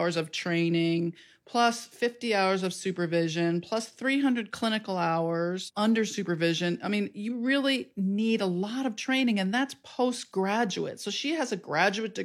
of training, plus 50 hours of supervision, plus 300 clinical hours under supervision. I mean, you really need a lot of training, and that's postgraduate. So she has a graduate